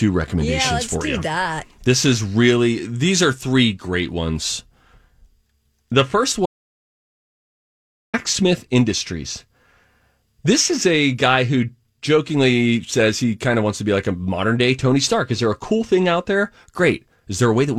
recommendations yeah, let's for do you. That. This is really these are three great ones. The first one Hacksmith Industries. This is a guy who jokingly says he kind of wants to be like a modern day Tony Stark. Is there a cool thing out there? Great. Is there a way that